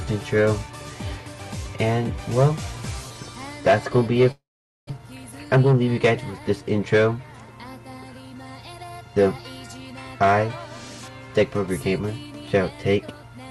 intro, and well, that's gonna be it I'm gonna leave you guys with this intro. The I, Steakburger Gamer, shall take